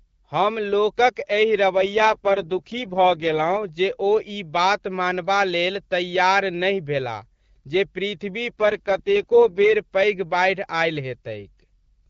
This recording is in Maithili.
हम लोकक एहि रवैया पर दुखी भऽ गेलहुँ जे ओ ई बात मानबालेल तैआरे नहि भेलाह जे पृथ्वी पर कतेको बेर पैघ बाढ़ि आयल हेतैक ।